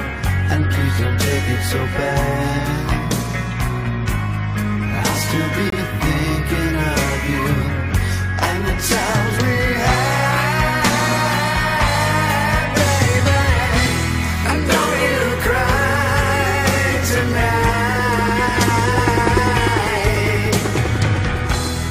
and please don't take it so bad.